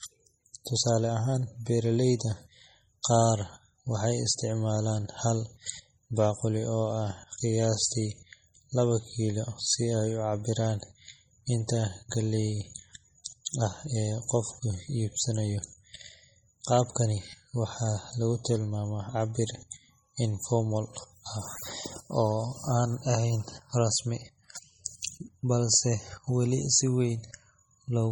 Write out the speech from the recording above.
Tusaale ahaan, beeraleyda qaar waxay isticmaalaan hal baaquli oo ah qiyaastii laba kiilo si ay u cabbiraan inta galley ah ee qofku iibsanayo. Qaabkan waxaa lagu tilmaamaa cabbir informal ah oo aan rasmi ahayn, balse weli si weyn loogu